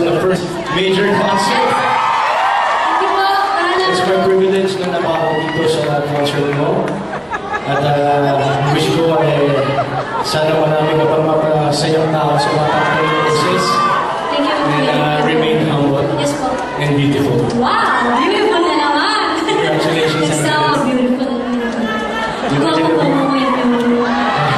na first major concert. Thank you po. Maraming salamat. It's my privilege na nakasama ako dito sa concert mo. At uh, wish ko ay eh, sana marami ka pang mapasayang tao sa mga pangkailangan Thank you. And, uh,